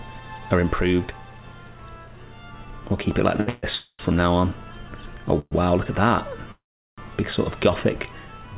are improved. We'll keep it like this from now on. Oh wow, look at that. Big sort of gothic